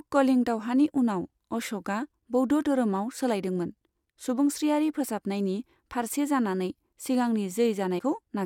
कलिंग दावहानि उनाव अश'कआ बौद्ध धोरोमाव सोलायदोंमोन, सुबुंस्रियारि फोसाबनायनि फारसे जानानै सिगांनि जै जानायखौ